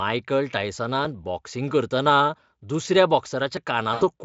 Michael टायसनान boxing करतना दुसऱ्या बॉक्सराच्या कानाचो